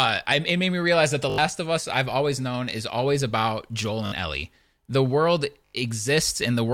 uh, I, it made me realize that The Last of Us I've always known is always about Joel and Ellie. The world exists and the